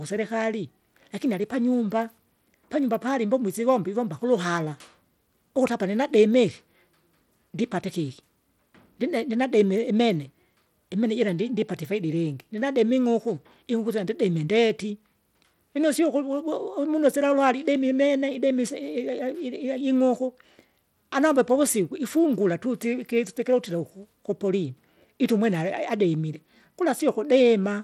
kuserekari, lakini alipanyumba. Panyumba pale imbombo isivomba ivomba kuluhara, ukuti apa ninadimehi, ndipata ikiki, ndine- ndinadimi imene, imene jira ndi- ndipata ifaida ilingi ndinademe ing'uku, ing'uku sila ndidemie ndeti. Lino sio ukuwuluwu uvmuno sila ulwalidimi imene, ibene isi- iyaya iliya ing'uku, anavepo uvusiku, ifungura tu siki sikilotila uku kuolini. Ita umwene aliyaya ademile, kula sio kudima.